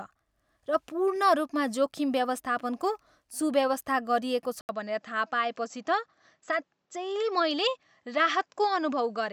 र पूर्ण रूपमा जोखिम व्यवस्थापनको सुव्यवस्था गरिएको छ भनेर थाहा पाएपछि त साँच्चै मैले राहतको अनुभव गरेँ।